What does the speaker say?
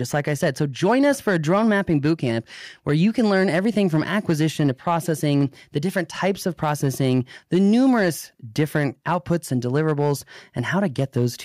just like I said. So join us for a drone mapping bootcamp where you can learn everything from acquisition to processing, the different types of processing, the numerous different outputs and deliverables, and how to get those